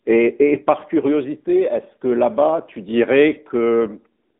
Et, et par curiosité, est-ce que là-bas, tu dirais que